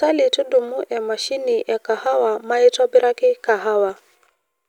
tudumu emashini ekahawa maitobiraki kahawa